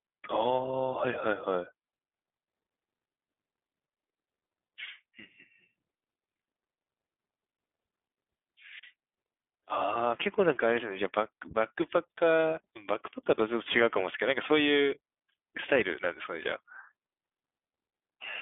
ああ、はいはいはい。ああ、結構なんかあれですね。じゃあ、バック、バックパッカー、バックパッカーとはちょっと違うかもですけど、なんかそういうスタイルなんですかね、じゃあ。